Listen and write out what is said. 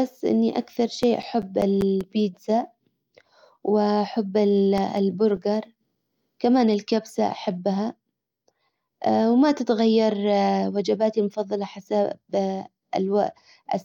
إني اكثر شيء احب البيتزا واحب البرجر كمان الكبسة احبها وما تتغير وجباتي المفضلة حسب